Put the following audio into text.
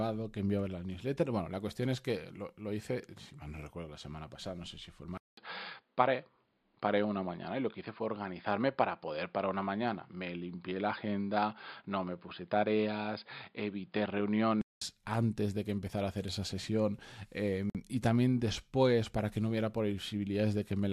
grabado, qué a ver la newsletter. Bueno, la cuestión es que lo, hice, si no recuerdo, la semana pasada, no sé si fue el martes, paré paré una mañana y lo que hice fue organizarme para poder para una mañana. Me limpié la agenda, no me puse tareas, evité reuniones antes de que empezara a hacer esa sesión eh, y también después para que no hubiera posibilidades de que me la